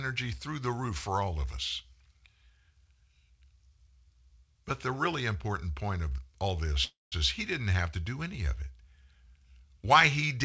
energy through the roof for all of us. But the really important point of all this is he didn't have to do any of it. Why he